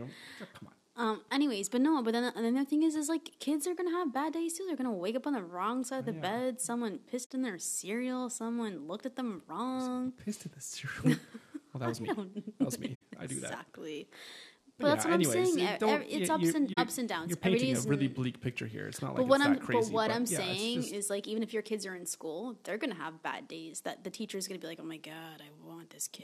come on. Um, anyways, but no, but then the, then the thing is, is like kids are gonna have bad days too. They're gonna wake up on the wrong side of the oh, yeah. bed. Someone pissed in their cereal. Someone looked at them wrong. Someone pissed in the cereal. Well, that was me. That was me. I do that. Exactly. But, yeah, that's what anyways, I'm saying. it's ups and ups and downs. You're painting Everybody's a really bleak picture here. It's not like what I'm, crazy, But what but I'm yeah, saying just, is like even if your kids are in school, they're gonna have bad days. That the teacher is gonna be like, oh my god, I want this kid